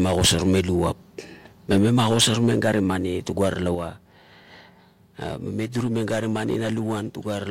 magosarmeng luguap. La mame magosarmeng gare mani, tugua talawa "hesitation" mame durimeng gare mani na luguan, tugua